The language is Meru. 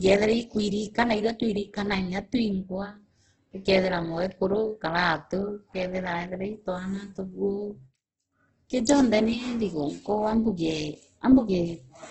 ethira ikwiinkata irio twinkana nya twingwa ukethira mwekini karatu likeethira eethira ii twane ngui kii jionte nii thgunki aambaye aambaye